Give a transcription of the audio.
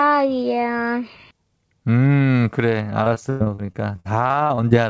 부탁이야. 음. 그래. 알았어요. 그러니까 다 언제